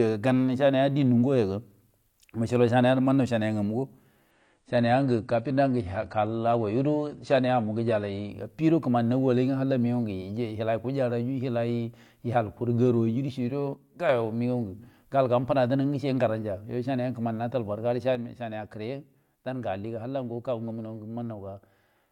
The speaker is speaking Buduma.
ga gan saniya die nunjua yaga musulan saniya gərə mannaw saniya ngə katinta ngwə hal ago yuguro saniya mu gəji alay, ati guro kəmanu nagu alay ngwə halla məgaw ngə həlay kujina az hal lauru gafu, məgaw ngə ga gamu fənadan ngwə gəco ngadan ja, kəmani natal barga rə saniya kəri dann gə alli gə kagu n ngamunnaw ngə mannaw